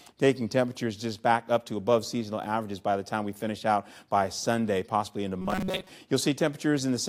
taking temperatures just back up to above seasonal averages by the time we finish out by Sunday, possibly into Monday. You'll see temperatures in the